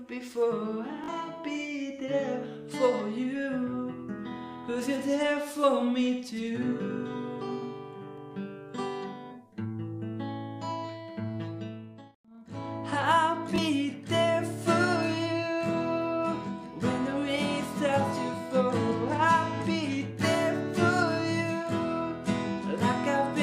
before I'll be there for you Cause you're there for me too